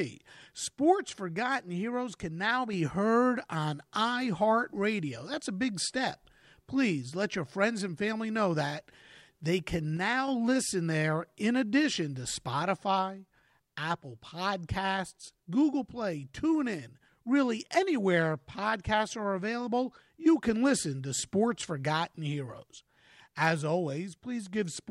Sports Forgotten Heroes can now be heard on iHeartRadio. That's a big step. Please let your friends and family know that. They can now listen there in addition to Spotify, Apple Podcasts, Google Play, TuneIn, really anywhere podcasts are available, you can listen to Sports Forgotten Heroes. As always, please give Sports